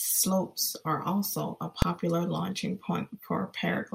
slopes are also a popular launching point for